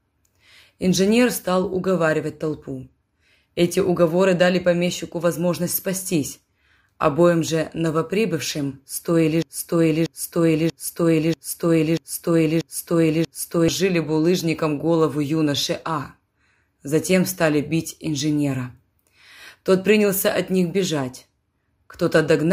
Инженер стал уговаривать толпу. Эти уговоры дали помещику возможность спастись. Обоим же новоприбывшим стоили размозжили булыжником голову юноши А. Затем стали бить инженера. Тот принялся от них бежать. Кто-то догнал